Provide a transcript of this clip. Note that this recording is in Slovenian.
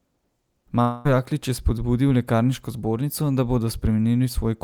Jaklič je spodbudil lekarniško zbornico, da bodo spremenili svoj